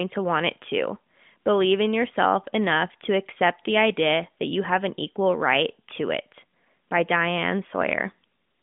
to want it too. Believe in yourself enough to accept the idea that you have an equal right to it. By Diane Sawyer.